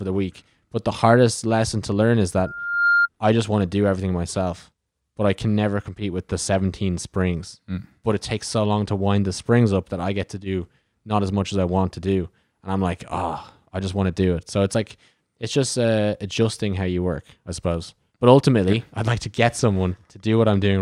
the week but the hardest lesson to learn is that i just want to do everything myself but I can never compete with the 17 springs. Mm. But it takes so long to wind the springs up that I get to do not as much as I want to do. And I'm like, ah, oh, I just want to do it. So it's like, it's just uh, adjusting how you work, I suppose. But ultimately, I'd like to get someone to do what I'm doing